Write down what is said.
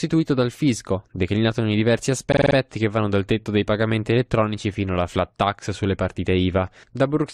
costituito dal fisco, declinato nei diversi aspetti che vanno dal tetto dei pagamenti elettronici fino alla flat tax sulle partite IVA. Da Bruxelles